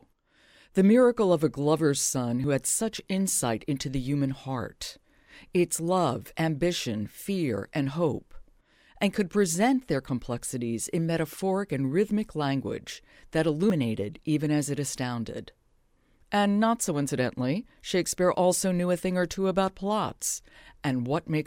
The miracle of a Glover's son who had such insight into the human heart, its love, ambition, fear, and hope and could present their complexities in metaphoric and rhythmic language that illuminated even as it astounded. And not so incidentally, Shakespeare also knew a thing or two about plots and what makes